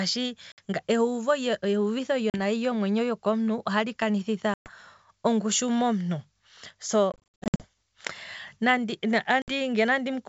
shaashi euvitho nayi lyomuntu lyomwenyo, ohali kanithitha ongushu momuntu, so, ngeno andimu